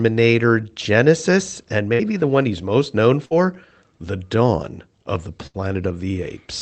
Terminator, Genisys, and maybe the one he's most known for, The Dawn of the Planet of the Apes.